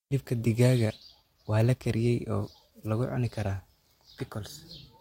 Hilibka digaaga waa la kariyey oo lagu cuni karaa pickles.